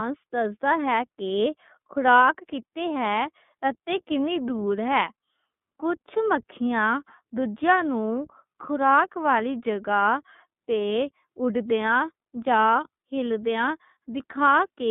دسدا ہے کہ خوراک کِنّی ہے، اتے کِنی دُور ہے۔ کجھ مکھیاں دوجھیاں نوں خوراک والی جگہ تے اُڈدیاں جا ہِلدیاں دِکھا کے